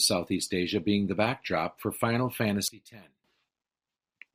Southeast Asia being the backdrop for "Final Fantasy X".